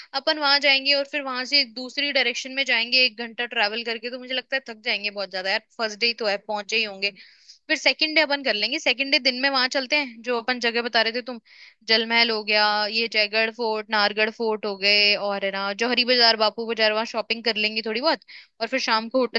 अपन वहां जाएंगे और फिर वहां से दूसरी डायरेक्शन में जाएंगे एक घंटा ट्रैवल करके तो मुझे लगता है थक जाएंगे बहुत ज्यादा यार फर्स्ट डे ही तो है पहुंचे ही होंगे फिर सेकंड डे अपन कर लेंगे सेकंड डे दिन में वहां चलते हैं जो अपन जगह बता रहे थे तुम जल महल हो गया ये जयगढ़ फोर्ट नाहरगढ़ फोर्ट हो गए और है ना जौहरी बाजार बापू बाजार वहां शॉपिंग कर लेंगे थोड़ी बहुत और फिर शाम को होटल